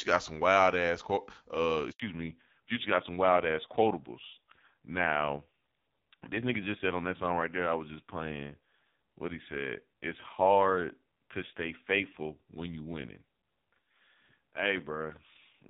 got some wild ass quote. Uh, excuse me. Future got some wild ass quotables. Now, this nigga just said on that song right there. I was just playing what he said. It's hard to stay faithful when you winning. Hey, bro.